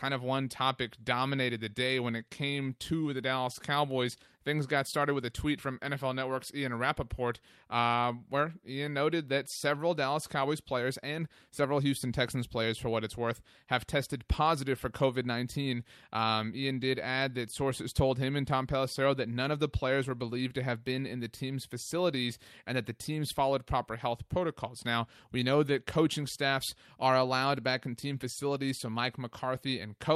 kind of one topic dominated the day when it came to the Dallas Cowboys Things got started with a tweet from NFL Network's Ian Rapoport, uh, where Ian noted that several Dallas Cowboys players and several Houston Texans players, for what it's worth, have tested positive for COVID 19. Um, Ian did add that sources told him and Tom Pelissero that none of the players were believed to have been in the team's facilities and that the teams followed proper health protocols. Now, we know that coaching staffs are allowed back in team facilities, so Mike McCarthy and co